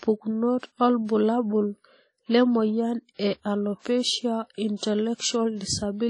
pukunoto olbulabul lemoyian e Alopecia intellectual disability